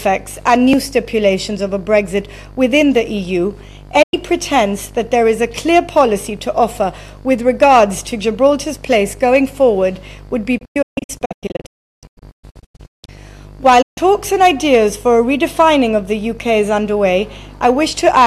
effects and new stipulations of a Brexit within the EU, any pretense that there is a clear policy to offer with regards to Gibraltar's place going forward would be purely speculative. While talks and ideas for a redefining of the UK is underway, I wish to